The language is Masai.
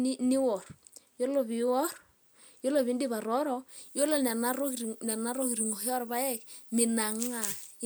niorr, ore piidip atooro, yiolo nena tokitin oshi orpaek minang'aa,